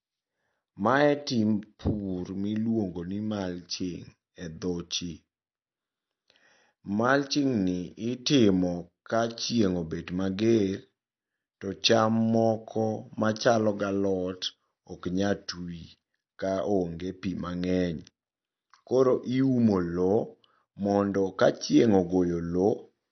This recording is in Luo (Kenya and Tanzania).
Mae timb pur miluongoni mulching e dho chi. Mulching ni itimo ka chieng' obet mager to cham moko machalo galot oknyal twi kaonge pii mang'eny, koro iumo loo mondo ka chieng' ogoyo loo